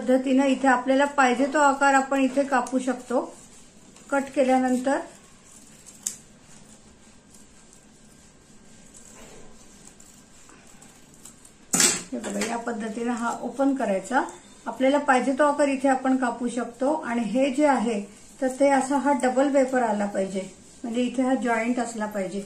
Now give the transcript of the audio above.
पद्धतीनं इथे आपल्याला पाहिजे तो आकार आपण इथे कापू शकतो कट केल्यानंतर बघा या पद्धतीनं हा ओपन करायचा आपल्याला पाहिजे तो आकार इथे आपण कापू शकतो आणि हे जे आहे तर ते असा हा डबल पेपर आला पाहिजे म्हणजे इथे हा जॉईंट असला पाहिजे